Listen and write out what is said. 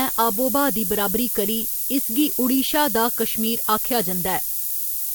आबोब्हा दी बराबरी करी इसगी ओडिशा दा कश्मीर आखेआ जंदा ऐ।